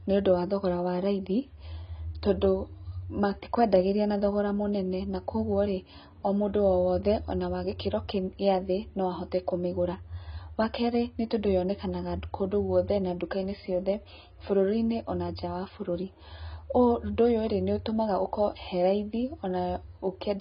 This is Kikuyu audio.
nĩ ũndũ wa thogora wa raithi tondũ matikwendagĩria na thogora mũnene na kwoguo rĩ o mũndũ o wothe ona wagĩkĩro gĩa thĩ no ahote kũmĩgũra, wa kerĩ nĩ tondũ yonekanaga kũndũ gwothe na duka-inĩ ciothe bũrũri-inĩ ona nja wa bũrũri ũndũ ũyũ nĩ ũtũmaga hakorwo he raithi ona ũkwenda